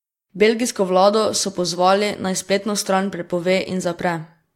Belgijsko vlado so pozvali, naj spletno stran prepove in zapre.